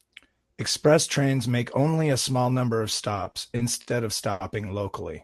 Express trains make only a small number of stops, instead of stopping locally.